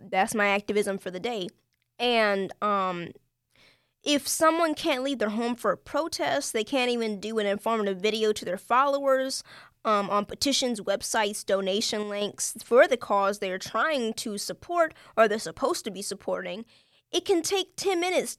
that's my activism for the day. And um, if someone can't leave their home for a protest, they can't even do an informative video to their followers um, on petitions, websites, donation links for the cause they're trying to support or they're supposed to be supporting. It can take 10 minutes